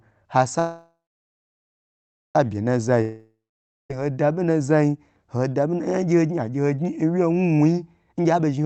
hasa abye nzai myi hoda ɓo na zai nyim n na gye hognyi agye ho gnyi n na wuyei wnu wnui ngyeaɓo zhni